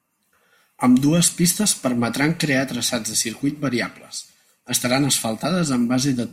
Ambdues pistes permetran crear traçats de circuit variables, estaran asfaltades amb base de